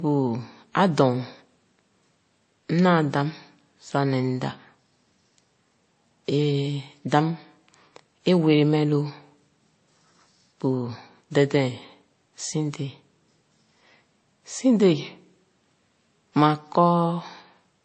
bu, adɔn m’naa dam sah neh mda. Éé dam é were meh lōō bu dɛdɛ̄n si dēē. Si dēē maa kɔ